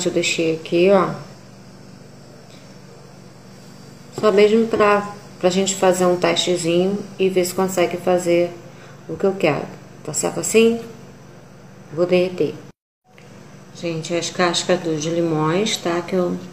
eu deixei aqui, ó. Só mesmo pra para a gente fazer um testezinho e ver se consegue fazer o que eu quero. Tá certo assim? Vou derreter. Gente, as cascas dos limões, tá? Que eu